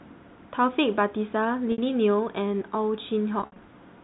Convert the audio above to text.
Taufik Batisah Lily Neo and Ow Chin Hock